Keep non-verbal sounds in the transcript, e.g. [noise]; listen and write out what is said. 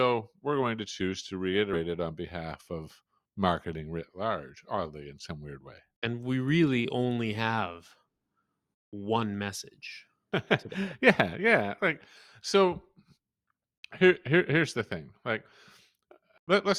So we're going to choose to reiterate it on behalf of marketing writ large, oddly, in some weird way. And we really only have one message. [laughs] yeah, yeah. Like, so here, here's the thing. Like, let, us